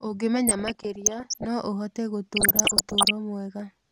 Ũngĩmenya makĩria, no ũhote gũtũũra ũtũũro mwega.